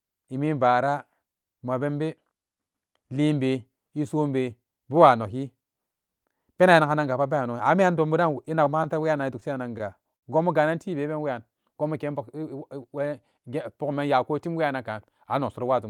ɛ mem baara puma benbe liin be, ɛ so be bewa nokhi pena ɛ ya naganaga pat bewa nokhi an weyan dombuden inak makaranta weyannan ɛ duksiranga gonbu ganan ti be ben weyan gonbu ken i bakkk pogu man yako tim weyannanka an nok tsoran wa jum